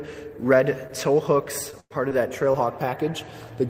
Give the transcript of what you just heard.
red tow hooks part of that Trailhawk package, the